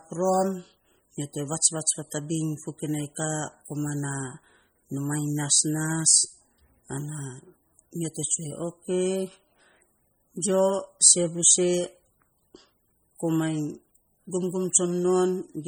rom, nyo te vatsvats fatabin fokinai ka komana numaa in nasnas, ana nyo te tsue, okei jio, see bus e, kolmainy gumgum tsom non,